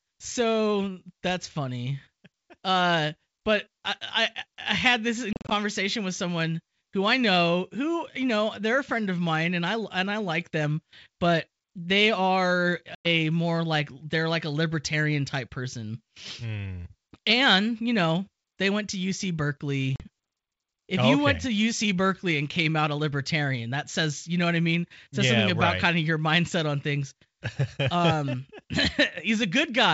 so that's funny. Uh, but I, I, I had this conversation with someone who I know who you know they're a friend of mine and I and I like them, but they are a more like they're like a libertarian type person. Mm. And, you know, they went to UC Berkeley. If okay. you went to UC Berkeley and came out a libertarian, that says, you know what I mean? It says yeah, something about right. kind of your mindset on things um, he's a good guy.